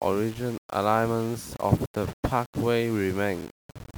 original alignments of the parkway remain.